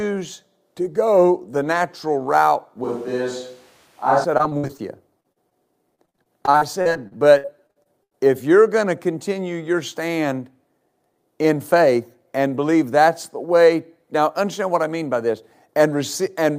choose to go the natural route with this, I said, I'm with you. I said, But if you're going to continue your stand in faith and believe that's the way, now understand what I mean by this, and, rece- and,